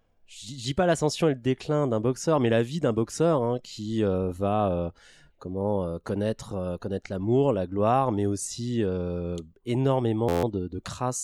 Je dis pas l'ascension et le déclin d'un boxeur, mais la vie d'un boxeur hein, qui va comment connaître l'amour, la gloire, mais aussi énormément de, crasse